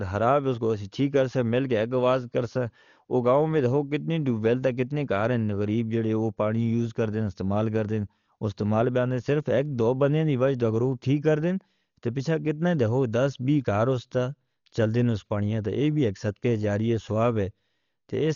خراب ہوشی ہے، ایک دو ویل اگر ہم ٹھیک کرتے ہیں، مل کے ایک گواز کرتے ہیں، وہ گاؤں میں تو کتنے دو ویل تا کتنے کار ہیں، غریب جو پانی یوز کرتے ہیں، استعمال کرتے ہیں، صرف ایک دو بندے دی وجہ سے اگر وہ ٹھیک کرتے ہیں، تو پچھا کتنے ہیں، دس بی کار اس تا چل دیں اس پانیوں تا، یہ بھی ایک صدقہ جاری ہے، سواب ہے، تو اس